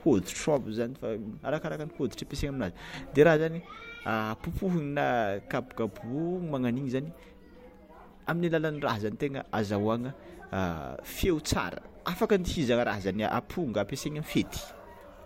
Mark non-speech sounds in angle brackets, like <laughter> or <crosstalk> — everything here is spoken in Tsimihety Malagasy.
hoditr'ômby zany fa arakaraka ny hoditry ampiasaina aminazy de raha zany <hesitation> popohina na kapokapohiny magnan'igny amin'ny alalan'ny raha zany tegna ahazoana <hesitation> feo tsara afaka andihizagna raha zany amponga ampiasaigna amy fety.